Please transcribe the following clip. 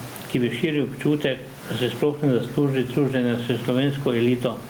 ki bi širil občutek, da si sploh ne zasluži druženja s slovensko elito.